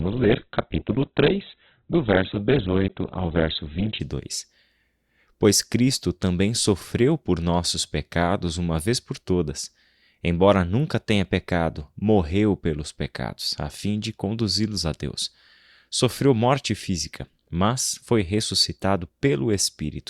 ler capítulo 3, do verso 18 ao verso 22. Pois Cristo também sofreu por nossos pecados uma vez por todas. Embora nunca tenha pecado, morreu pelos pecados, a fim de conduzi-los a Deus. Sofreu morte física, mas foi ressuscitado pelo Espírito,